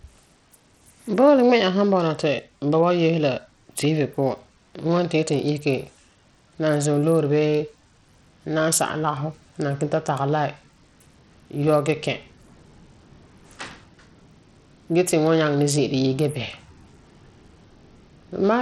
Boole ŋmi'a san bɔna ti ba wan yese la TV puan ŋwani ti n yeti isege nan zom loore bii nan sagum lagefɔ nan kiŋɛ ta tagelɛ line yɔ' ge kɛ̃ ge ti n wan nyani zi'ire yire gee bisɛ. Mam wan